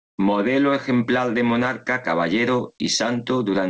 Modelo ejemplar de monarca, caballero y santo durante